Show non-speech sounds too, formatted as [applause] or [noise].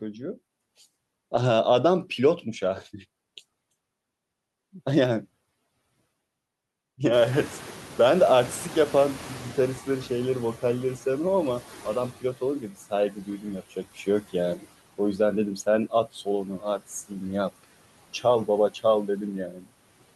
çocuğu. Aha, adam pilotmuş ha. [laughs] Yani ya evet. Ben de artistik yapan gitaristleri, şeyleri, vokalleri sevmem ama adam pilot olunca bir saygı duydum. Yapacak bir şey yok yani. O yüzden dedim sen at solonu, artistliğini yap. Çal baba çal dedim yani.